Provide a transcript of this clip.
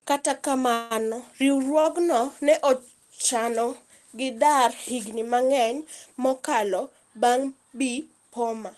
Kata kamano riwruogno ne ochuno gi dar higni mang'eny maokalo bang' Bi Pommer